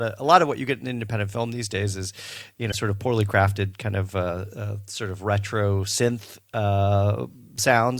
of a lot of what you get in independent film these days is, you sort of poorly crafted, kind of uh, uh sort of retro synth uh, sounds.